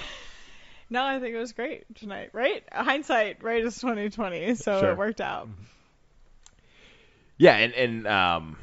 No, I think it was great tonight, right? Hindsight, right, is twenty twenty, so sure. it worked out. Mm-hmm. Yeah, and and um,